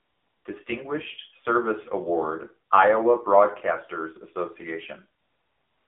Distinguished Service Award, Iowa Broadcasters Association.